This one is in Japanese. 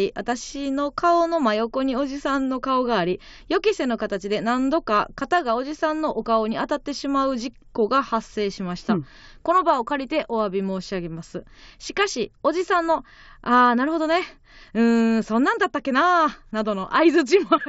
り私の顔の真横におじさんの顔があり予期せぬ形で何度か肩がおじさんのお顔に当たってしまう実故が発生しました、うん、この場を借りてお詫び申し上げますしかしおじさんの「ああなるほどねうーんそんなんだったっけな」などの相づちもあ